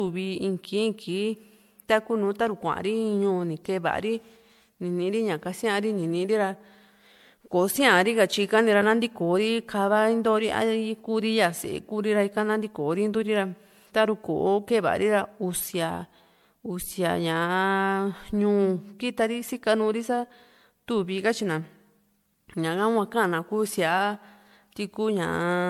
tuvi in kii in kii takunu taru kua´ri in ñuu ni kee va´a ri niniri ña kasíari ni nii´ri ra kò´o siari ka tyi ikani ntikoo ri ka´va ntoori a kuuri ya sée Kuri ra ika nantiko ri intu ri ra ta´ru kò´o kee va´a ri ra usia usia ñaa ñuu kitari sika Nuri sa tuvi katyina ñaka hua ka´na síaa tiku ñaa